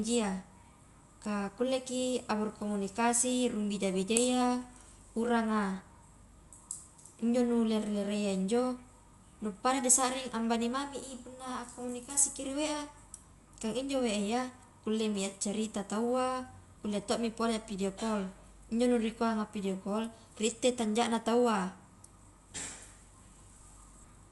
injo iya, kah kulleki a berkomunikasi rung bija-bijayya, uranga, injo nu lere-lerea njo, nu pada di saring, abani mami i punna akkumunikasiki ri wa, ka injo wa iya kullemi accarita taua, kulle to mi pole a pidio kol, injo nu rikuanga a pidio kol ritte tanjana taua,